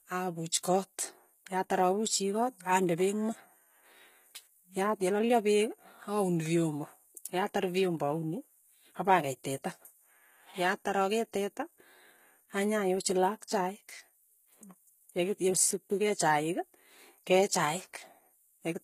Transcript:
apuch koot, yatar apuchi kot, ande pek ma, yat yelalyo pek, aun fyombo, yatar fyombo auni apakei teta, yatar akee teta anyayochi laak chaik, yek- yeisutukei chaik, ke chaik, yekitar